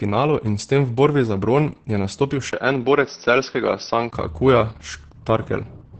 finalu in s tem v borbi za bron je nastopil še en borec celjskega Sankakuja Štarkel.